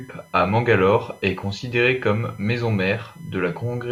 à Mangalore est considéré comme ‘maison-mère’ de la congrégation.